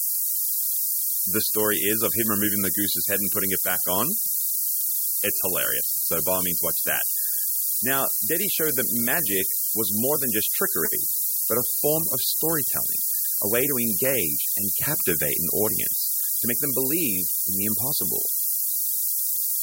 the story is of him removing the goose's head and putting it back on, it's hilarious. So by all means, watch that. Now, Dedi showed that magic was more than just trickery, but a form of storytelling, a way to engage and captivate an audience, to make them believe in the impossible.